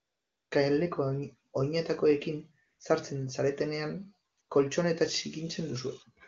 Kaleko oinetakoekin sartzen zaretenean koltxoneta zikintzen duzue.